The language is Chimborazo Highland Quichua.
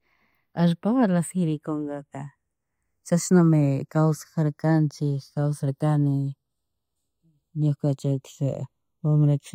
Allpawla shirikunngaka chashnami kawsag jarkanchik, kawsarkani ñuka chaytikja wambra